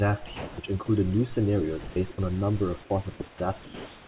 Disasters, which included new scenarios based on a number of possible disasters.